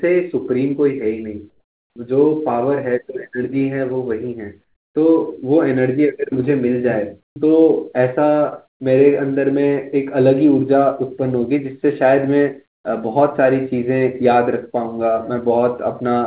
उनसे सुप्रीम कोई है ही नहीं जो पावर है जो एनर्जी है वो वही है तो वो एनर्जी अगर मुझे मिल जाए तो ऐसा मेरे अंदर में एक अलग ही ऊर्जा उत्पन्न होगी जिससे शायद मैं अ, बहुत सारी चीजें याद रख पाऊंगा मैं बहुत अपना